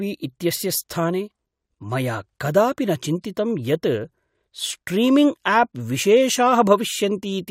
V इत्यस्य स्थाने मया कदापि न चिन्तितम् यत् स्ट्रीमिङ्ग् आप् विशेषाः भविष्यन्तीति।